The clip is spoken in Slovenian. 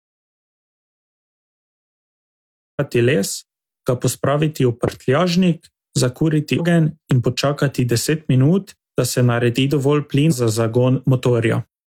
razsekati les, ga pospraviti v prtljažnik, zakuriti ogenj in počakati deset minut, da se naredi dovolj plina za zagon motorja.